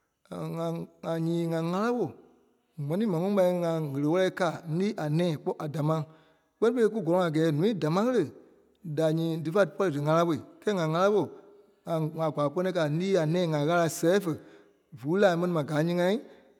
ŋá- ŋa nyîi ŋa ŋá ɓɔ mɛni maa ŋuŋ ɓa ŋà ɣele-ɓɔ̂i káa lii a nɛ̃ɛ kpɔ́ a dàmaa kpɛ́ni fêi kùkɔlɔŋ a gɛɛ núui damaa ɣele da nyîi dífa pɔri dí ŋànaa ɓɔ kɛ́ɛ ŋa ŋanaa ɓɔ a ŋa- ŋa gwaa ṕonoɔɔi kaa lii a nɛ̃ɛ ŋa Ɣâla seɣe fè fúlu láa mɛni ma kaa ǹyeei ŋa,